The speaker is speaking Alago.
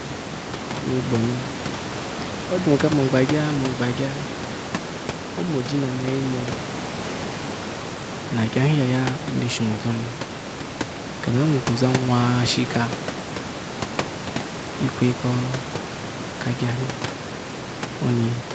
ni gbni odu mo kamu gbagyi inmu gba gyo omo jinina mi ya yimu na gyo hin yaya mishu motu ni ny kada nu mu gboza ngwashika ikweryi ka gya him oni